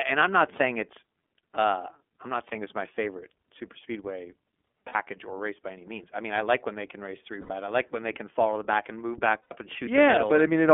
and i'm not saying it's uh, i'm not saying it's my favorite super speedway package or race by any means. I mean, I like when they can race three wide. I like when they can follow the back and move back up and shoot. Yeah, but and, I mean, it